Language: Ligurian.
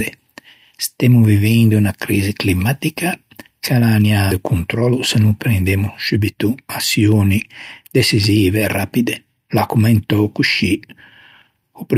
stemmo vivendo unna crisi climmatica ch'a l'anià do contròllo se no prendemmo subito açioin deçisive e rapide. O l'à commentou cosci o primmo